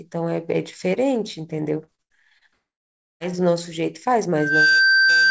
então é, é diferente, entendeu? faz do nosso jeito, faz, mas não é como